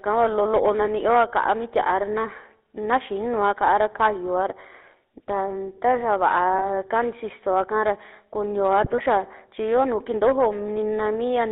kua loo, loo ntanio ya kaa mi tiaa ra na xinua kaara ra kayua ta, ta xaa vaa kaa nisisoa kara kunio tu xaa, chi yoo nuju kintojo nina miya